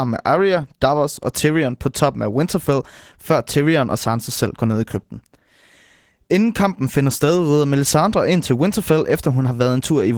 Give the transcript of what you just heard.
med Arya, Davos og Tyrion på toppen af Winterfell, før Tyrion og Sansa selv går ned i krypten. Inden kampen finder sted, rider Melisandre ind til Winterfell, efter hun har været en tur i